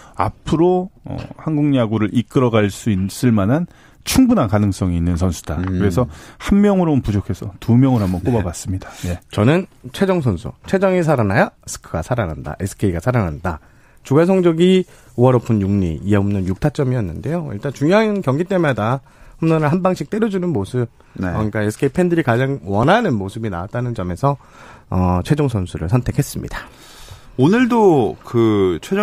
앞으로 어, 한국 야구를 이끌어갈 수 있을 만한 충분한 가능성이 있는 선수다. 음. 그래서 한 명으로는 부족해서 두 명을 한번 꼽아봤습니다. 네. 네. 저는 최정 선수, 최정이 살아나야 스크가 살아난다, SK가 살아난다. 주가 성적이 5월 오픈 6리, 이회 없는 6타점이었는데요. 일단 중요한 경기 때마다 홈런을 한 방씩 때려주는 모습, 네. 어, 그러니까 SK 팬들이 가장 원하는 모습이 나왔다는 점에서 어, 최종 선수를 선택했습니다. 오늘도 그최정희